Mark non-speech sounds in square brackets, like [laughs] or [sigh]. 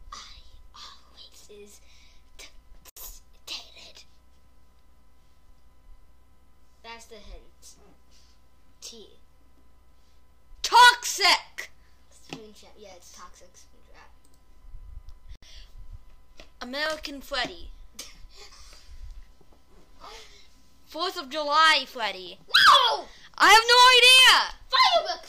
I always is... that's the hint. T. Toxic! Spoon trap. Yeah, it's toxic spoon trap. American Freddy. [laughs] Fourth of July Freddy. No! I have no idea! Firework